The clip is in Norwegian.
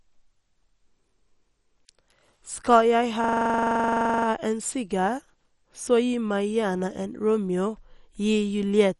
Skal jeg ha en sigar så gi meg gjerne en "Romeo y Julieta".